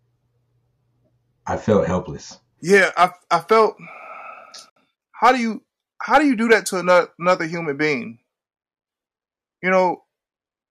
I felt helpless. Yeah, I I felt. How do you how do you do that to another, another human being? You know,